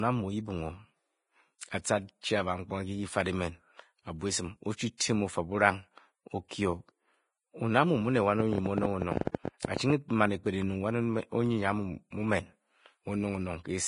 amu o-yip ng o o-datong o bamkponge ke kyifat emen a-chifyi, o-lyem ofo burong o-kye o. Onet amu, a mu ne wan onyinyi mu onong onong, a-chi ng ekpet enung ke kafa kyise